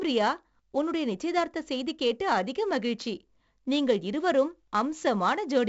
ரியா, உன்னுடைய நிச்சயதார்த்த செய்தி கேட்டு அதிக மகிழ்ச்சி! நீங்கள் இருவரும் அம்சமான